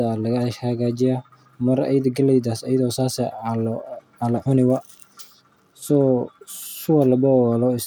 ayaa laga hagajiya marmar sideeda ayaa